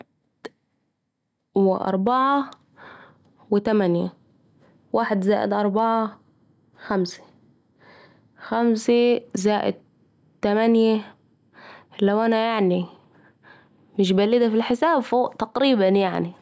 و اربعه و تمنيه ، واحد زائد اربع خمسه خمسه زائد تمنيه لو أنا يعني مش بليده في الحساب تقريباً يعني